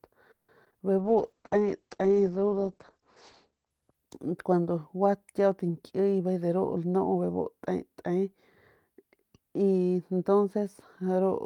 ljiee biu dagujun ni ya le te bijiy ya bu lii ya entonces ya